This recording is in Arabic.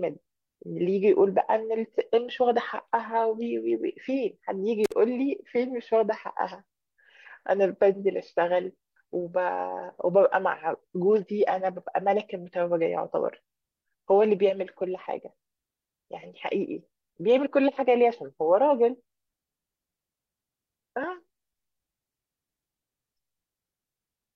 اللي يجي يقول بقى ان الست مش واخده حقها وي وي وي فين حد يجي يقول لي فين مش واخده حقها انا بنزل اشتغل وب... وببقى مع جوزي انا ببقى ملك المتوجه يعتبر هو اللي بيعمل كل حاجه يعني حقيقي بيعمل كل حاجه ليه عشان هو راجل اه